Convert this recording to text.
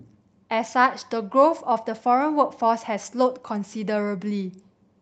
as such the growth of the foreign workforce has slowed considerably